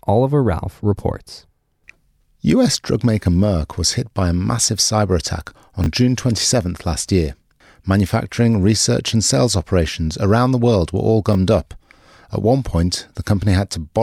Oliver Ralph, reports. US drug maker Merck was hit by a massive cyber attack on June 27th last year. Manufacturing, research, and sales operations around the world were all gummed up. At one point, the company had to borrow